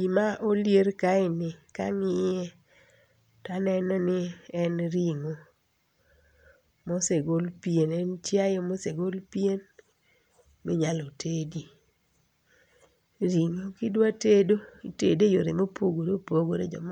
Gima olier kaeni kang'iye to aneno ni en ring'o mosegol pien. En chiaye mosegol pien minyalo tedi. Ring'o kidwa tedo itede eyore mopogore opogore. Jomoko